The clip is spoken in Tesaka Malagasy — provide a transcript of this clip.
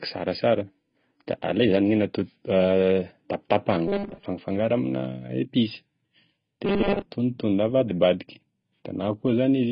sarasara da alay zany gn'hena toto- tapitapahana zany, da afangaro amina episy da atonotono na avadibadiky, da na koa izy